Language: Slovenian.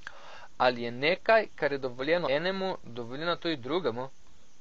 Ali je nekaj, kar je dovoljeno enemu, dovoljeno tudi drugemu?